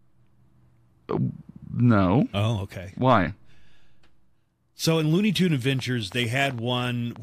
Uh, no. Oh, okay. Why? So in Looney Tune Adventures, they had one